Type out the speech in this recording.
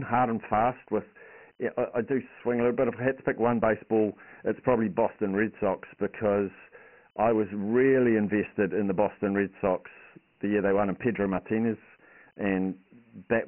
hard and fast with. You know, I, I do swing a little bit. If I had to pick one baseball, it's probably Boston Red Sox because I was really invested in the Boston Red Sox the year they won, and Pedro Martinez and that